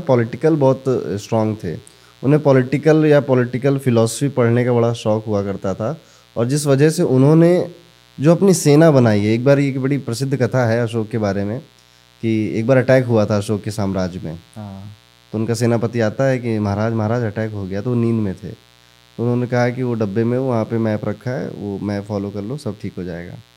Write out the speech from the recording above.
political बहुत strong थे उन्हें पॉलिटिकल या पॉलिटिकल फिलॉसफी पढ़ने का बड़ा शौक हुआ करता था और जिस वजह से उन्होंने जो अपनी सेना बनाई है एक बार ये बड़ी प्रसिद्ध कथा है अशोक के बारे में कि एक बार अटैक हुआ था अशोक के साम्राज्य में हाँ तो उनका सेनापति आता है कि महाराज महाराज अटैक हो गया तो वो नींद में थे तो उन्होंने कहा कि वो डब्बे में वहाँ पे मैप रखा है वो मैप फॉलो कर लो सब ठीक हो जाएगा